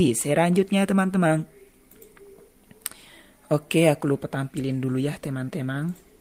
lanjutnya teman-teman. Oke, aku lupa tampilin dulu ya teman-teman.